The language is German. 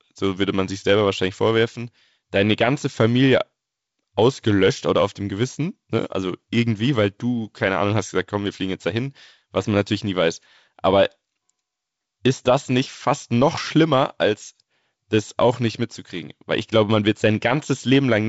so würde man sich selber wahrscheinlich vorwerfen, deine ganze Familie ausgelöscht oder auf dem Gewissen. Ne? Also irgendwie, weil du, keine Ahnung, hast gesagt, komm, wir fliegen jetzt dahin, was man natürlich nie weiß. Aber ist das nicht fast noch schlimmer, als das auch nicht mitzukriegen? Weil ich glaube, man wird sein ganzes Leben lang